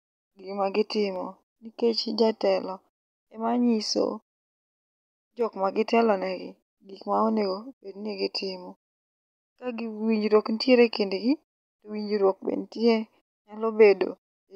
gima gitimo, nikech jatelo ema nyiso jok ma gitelonegi gik ma onego obed ni gitimo. Ka winjruok nitiere e kindgi, winjruok be nitie nyalo bedo